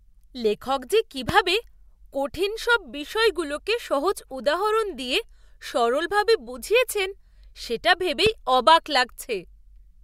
লেখক যে কিভাবে কঠিন সব বিষয়গুলোকে সহজ উদাহরণ দিয়ে সরলভাবে বুঝিয়েছেন, সেটা ভেবেই অবাক লাগছে!